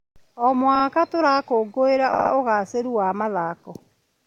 O mwaka, tũrakũngũĩra ũgacĩĩru wa mathako.